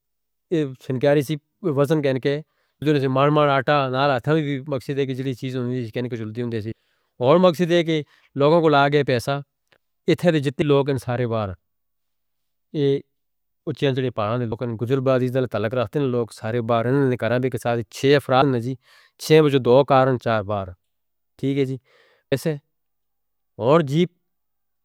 شنکھیری سے وزن گین کے۔ جڑ سے مار مار آٹا نال آتا ہوئے دی مقصد ہے کہ جلی چیز ہونے دی۔ جڑ جڑ سے کر دی ہونے دی۔ اور مقصد ہے کہ لوگوں کو لائے پیسہ۔ اتھیں جتنی بھی لوگ ہیں سارے بار۔ یہ اچھے ان سے پاندھ کے لوگ ہیں۔ گزر بازیدل تعلق راستے ہیں۔ لوگ سارے بار ہیں۔ ان کے کاراں بھی کساد چھے افراد ہیں۔ چھے بجو دو کاروں چار بار۔ پیسے۔ اور جیب۔